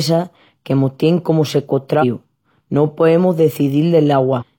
presas que mos tienin comu secostraus ríus. Ni poemus decedil del augua,